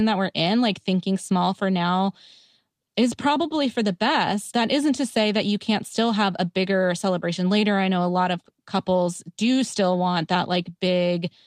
that we're in, like thinking small for now is probably for the best. That isn't to say that you can't still have a bigger celebration later. I know a lot of couples do still want that like big,